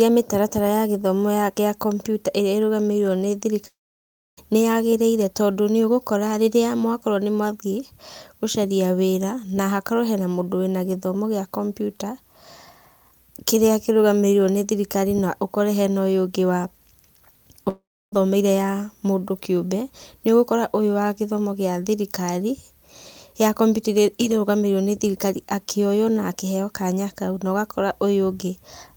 mĩtaratara ya gĩthomo gĩa kompiuta ĩrĩa ĩrũgamĩrĩirwo nĩ thirikari nĩyagĩrĩire tondũ nĩ ũgũkora rĩrĩa mwakorwo nĩ mwathiĩ gũcaria wĩra na hakorwo hena mũndũ wĩna gĩthomo gĩa kompiuta kĩrĩa kĩrũgamĩrĩirwo nĩ thirikari na ũkore hena ũyũ ũngĩ wa, wathomeire ya mũndũ kĩũmbe, nĩ ũgũkora ũyũ wa gĩthomo gĩa thirikari, ya kompiuta iria irũgamĩrĩirwo nĩ thirikari akĩoyo na akĩheo kanya kau na ũgakora ũyũ ũngĩ